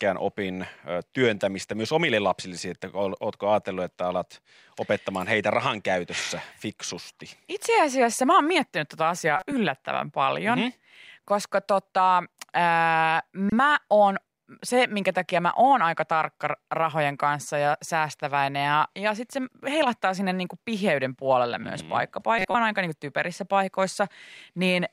opin työntämistä myös omille lapsillesi, että oletko ajatellut, että alat opettamaan heitä rahan käytössä fiksusti? Itse asiassa mä oon miettinyt tätä tota asiaa yllättävän paljon, mm-hmm. koska tota, ää, mä oon se, minkä takia mä oon aika tarkka rahojen kanssa ja säästäväinen ja, ja sitten se heilattaa sinne niin kuin piheyden puolelle myös mm. paikka paikoin, aika niin kuin typerissä paikoissa, niin